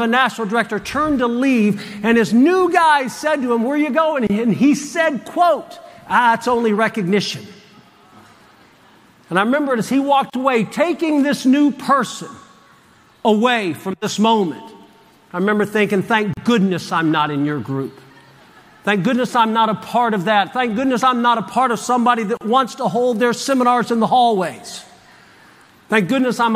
a national director turned to leave, and his new guy said to him, Where you going? And he said, quote, Ah, it's only recognition. And I remember as he walked away, taking this new person away from this moment, I remember thinking, thank goodness I'm not in your group. Thank goodness I'm not a part of that. Thank goodness I'm not a part of somebody that wants to hold their seminars in the hallways. Thank goodness I'm